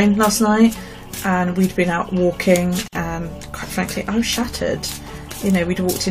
last night and we'd been out walking and quite frankly I was shattered you know we'd walked